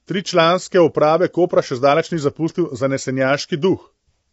Tričlanske uprave Kopra še zdaleč ni zapustil zanesenjaški duh.